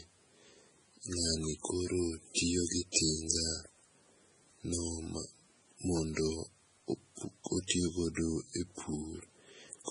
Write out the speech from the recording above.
ng'ani koro tiyogi tingano mondo, otiyogodo e pur.